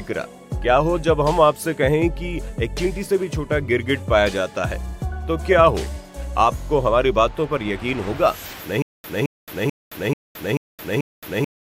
क्या हो जब हम आपसे कहें कि एक चींटी से भी छोटा गिरगिट पाया जाता है तो क्या हो आपको हमारी बातों पर यकीन होगा नहीं